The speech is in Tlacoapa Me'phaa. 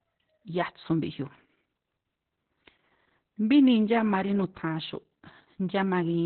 yatsu̱" mbiꞌjiuu. Mbá inii ndxáma rí nutha̱anxu̱ꞌ "ndxáma giñá",